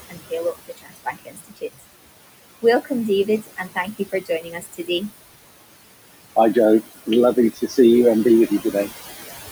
and Fellow of the Chartered Banker Institute. Welcome, David, and thank you for joining us today. Hi, Joe. Lovely to see you and be with you today.